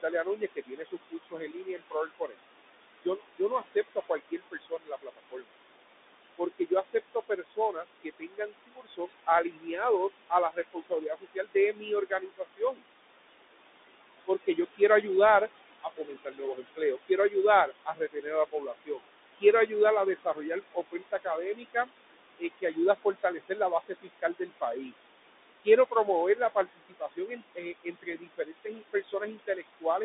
Migdalia Núñez, que tiene sus cursos en línea en Proel Connect, yo yo no acepto a cualquier persona en la plataforma, porque yo acepto personas que tengan cursos alineados a la responsabilidad social de mi organización, porque yo quiero ayudar a fomentar nuevos empleos, quiero ayudar a retener a la población, quiero ayudar a desarrollar oferta académica eh, que ayuda a fortalecer la base fiscal del país. Quiero promover la participación eh, entre diferentes personas intelectuales